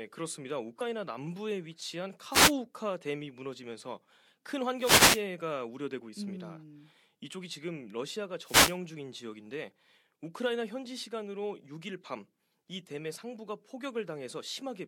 그렇습니다. 우크라이나 남부에 위치한 카호우카 댐이 무너지면서 큰 환경 피해가 우려되고 있습니다. 음. 이쪽이 지금 러시아가 점령 중인 지역인데 우크라이나 현지 시간으로 6일 밤 이 댐의 상부가 폭격을 당해서 심하게